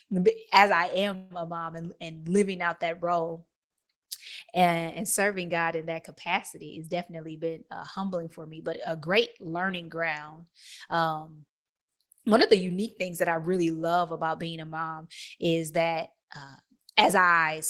as i am a mom and, and living out that role and, and, serving God in that capacity has definitely been uh, humbling for me, but a great learning ground. Um, one of the unique things that I really love about being a mom is that uh, as I